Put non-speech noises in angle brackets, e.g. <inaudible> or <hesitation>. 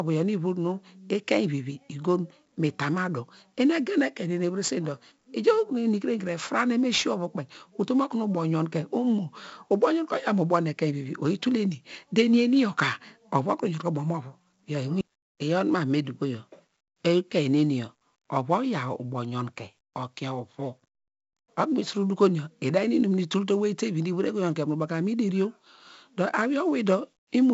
ovu iyaw nu ivur nu ekeinvivi egon mi ta madu, eni egen ekun neni eviresen dor, ija bokunu eni kire kire efranen mu esiovu kpe utum okunu ubo yonke omo ubo yonke oyaw mu ubo onu ekein vivi oyi tul eni, eni eni yor ka ovu okru yonke ubo mu iyo iwin <hesitation> iyor nu me abo kunu me domu yor, ekein neniyo ovu oyaw ubo yonke okie ovu okunu mi su dokun yor ida yin inum nu itul te owei tevi nu ivur` ego yonke mu nu ubo ka mi deri o, dor awiye owi dor imo